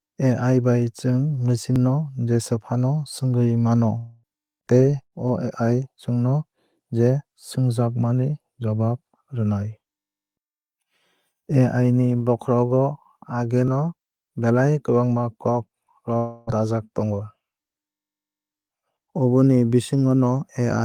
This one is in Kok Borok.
AI bai chwng machine no jesafano swngwui mano tei o AI chwng no je swngjakmani jawab rwnai. AI ni bokhorok o age no belai kwbangma kok rok dajak tongo. Oboni bisingo no AI